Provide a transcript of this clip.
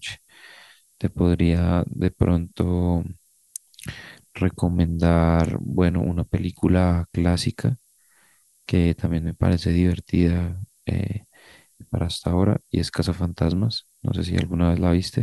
Te podría de pronto recomendar, bueno, una película clásica que también me parece divertida eh, para hasta ahora, y es Cazafantasmas. No sé si alguna vez la viste.